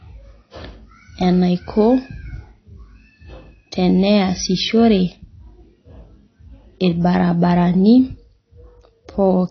enaiko tenasishore irbaribarani pooki